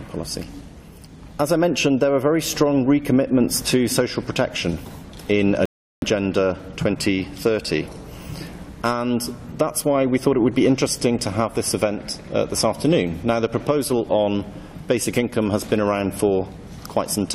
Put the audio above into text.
policy. As I mentioned, there are very strong recommitments to social protection in Agenda 2030. And that's why we thought it would be interesting to have this event uh, this afternoon. Now, the proposal on basic income has been around for quite some